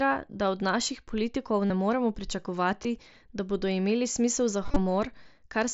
da od naših politikov ne moremo pričakovati, da bodo imeli smisel za humor, kar